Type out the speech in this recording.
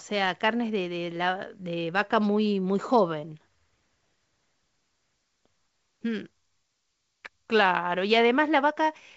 sea, carnes de, de la, de vaca muy, muy joven. Mm. Claro, y además la vaca